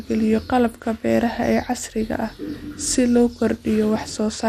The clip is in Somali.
maalgeliyo qalabka beeraha ee casriga ah si loo kordhiyo wax soo